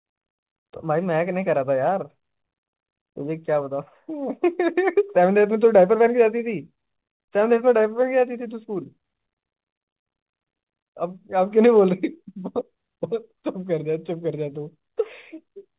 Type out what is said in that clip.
तो भाई मैं नहीं करा था यार। तुझे क्या बताओ सेवन एथ में तो डायपर पहन के जाती थी सेवन एथ में डायपर पहन के जाती थी तू स्कूल अब अब क्यों नहीं बोल रही चुप कर जा चुप कर जा तू